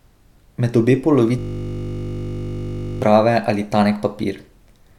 Med obe polovici trave ali tanek papir.